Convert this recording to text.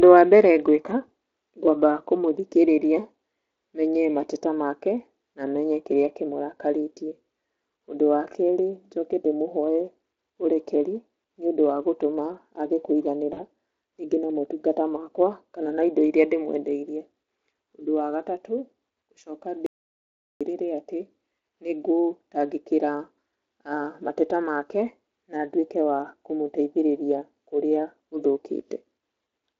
wa mbere ngũĩka, ngwamba kũmũthikĩrĩria menye mateta make na menye kĩrĩa kĩmũrakarĩtie. Ũndũ wa kerĩ njoke ndĩmũhoe ũrekeri nĩ ũndũ wa gũtũma age kũiganĩra, rĩngĩ na motungata makũa kana na indo iria ndĩmũendeirie. Ũndũ wa gatatũ gũcoka ndĩmũĩrĩre atĩ nĩngũtangĩkĩra mateta make na nduĩke wa kũmũteithĩrĩria kũrĩa gũthũkĩte.